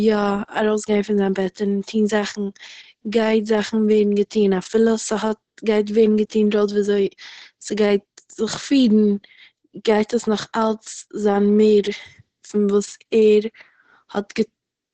יא צו ארויסגיין פון זיין בעט און טוהן זאכן - גייט זאכן ווערן געטוהן אפילו ס'האט- ס'גייט ווערן געטוהן לויט ווי ס'גייט זיך פירן, גייט עס נאך אלץ זיין מער פון וואס ער האט געטוהן